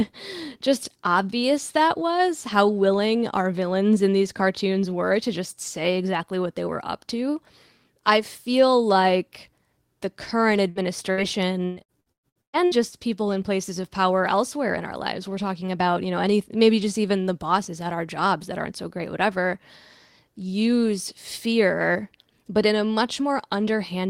just obvious that was. How willing our villains in these cartoons were to just say exactly what they were up to. I feel like the current administration and just people in places of power elsewhere in our lives. We're talking about, you know, any maybe just even the bosses at our jobs that aren't so great, whatever, use fear, but in a much more underhanded